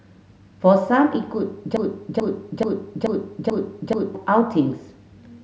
for some it could outings